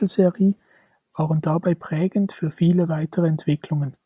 waren dabei prägend für viele weitere Entwicklungen.